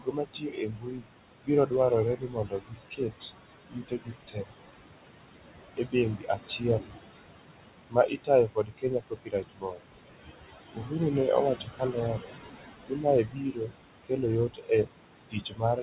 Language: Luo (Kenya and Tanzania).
matio e mbui koro biro dwarore ni mondo oket yuto gi te e bengi achiel ma itayo kod Kenya Copyright Board," Uhuru ne owacho kolero ni ma biro kelo yot e tich mar